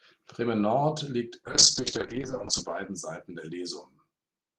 Bremen-Nord liegt östlich der Weser und zu beiden Seiten der Lesum.